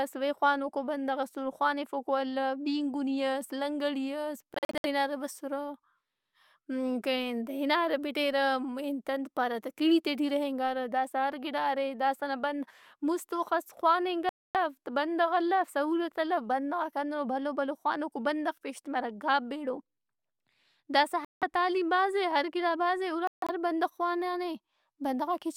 اس۔ وے خوانوکو بندغ اسُّرہ۔ خوانفوکو الّو۔ بینگنی اس، لنگڑی اس۔ پیدل ہنارہ بسّرہ۔ م- کینت- ہنارہ بِٹیرہ این انت پارہ تہ۔ کیڑیِت ئے ٹی رہینگارہ۔ داسا ہر گڑا ارے۔ داسا نا بن- مُست اوخس خواننگ بندغ الّو، سہولت الّو، بندغاک ہندنو بھلو بھلو خوانوکو بندغ پیش تمارہ گھابیڑو۔ داسا تعلیم بھاز اے، ہر گِڑا بھاز اے۔ اُرا نا ہر بندغ خوانانے۔ بندغاک ہچ